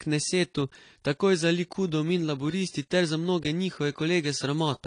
knesetu, takoj za Likudom in Laburisti, ter za mnoge njihove kolege sramota.